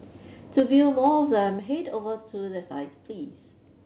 to view more of them head over to their site please